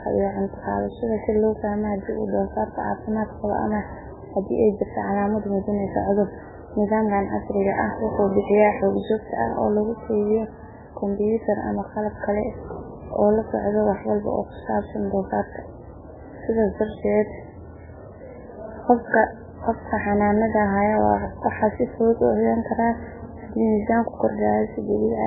iyo cunto qaadashada si loo fahmo haddii uu doofaarku caafimaad qabo ama haddii ay jirto calaamad muujinaysa cudur. Nidaamkan casriga ah wuxuu bixiyaa xog joogto ah oo lagu keydiyo kombuyuutar ama qalab kale oo la socda wax walba oo ku saabsan doofaarka. Sidaas darteed, qofka xanaanada haya wuxuu si fudud u ogaan karaa haddii miisaanku kordhayo si dabiici